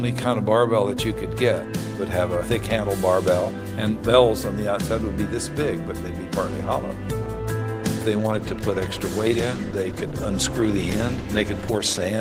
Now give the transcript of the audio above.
kind of barbell that you could get would have a thick handle barbell, and bells on the outside would be this big, but they'd be partly hollow. If they wanted to put extra weight in, they could unscrew the end, and they could pour sand